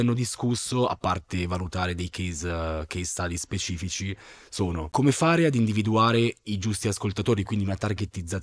hanno discusso, a parte valutare dei case, uh, case study specifici, sono come fare ad individuare i giusti ascoltatori, quindi una targetizzazione,